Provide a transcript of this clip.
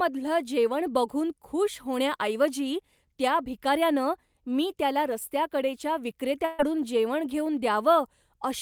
जेवण बघून खुश होण्याऐवजी त्या भिकाऱ्यानं, मी त्याला रस्त्याकडेच्या विक्रेत्याकडून जेवण घेऊन द्यावंअशी